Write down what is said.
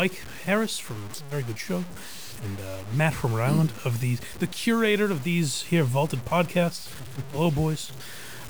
Mike Harris from Very Good Show and uh, Matt from Rhode Island of these, the curator of these here Vaulted Podcasts. Hello, boys.